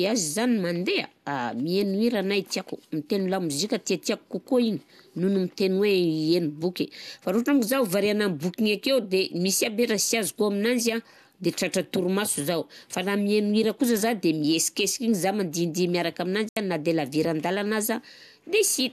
voyage zany mandeha, a! mihaino hira anahy tiako, mitegno lamoziky tiatiako kokoa io noho nymitegno hoe iaino boky fa raha ohatra moa zaho variana amina boky igny akeo de misy aby raha sy azoko aminazy an, de tratran'ny toromaso zaho fa raha mihaino hira kosa zaho de mihesikesigny igny zaho mandihindihy miaraka aminanjy an na de halaviran-dàlana aza de sy